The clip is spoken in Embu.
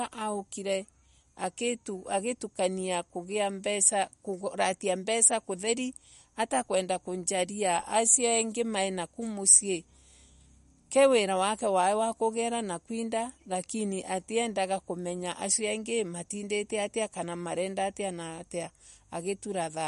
aukire agitukania kugea mbesha kutheri atakubali asio angi Mai na kuo musii kee wira wake wai wa kugira na kuinda lakini atiendaga kumenya asio ingi matindite aria kana marenda atia agitura